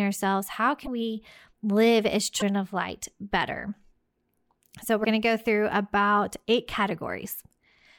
ourselves, how can we live as children of light better? So we're going to go through about eight categories.